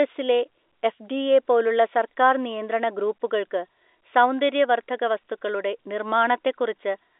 യുഎസിലെ എഫ്.ഡി.എ. പോലുള്ള സർക്കാർ നിയന്ത്രണ ഗ്രൂപ്പുകൾക്ക് സൗന്ദര്യവർദ്ധക വസ്തുക്കളുടെ നിർമ്മാണത്തെക്കുറിച്ച്